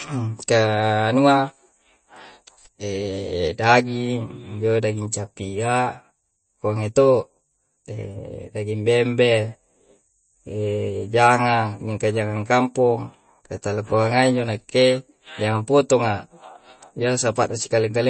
Ka anua daging, injo daging cappia, pongeto' daging bembee, janga, minta mingka janga kampo tatalu ponganai na'ke ayam potong'nga. Yang separu' sekaling kalikung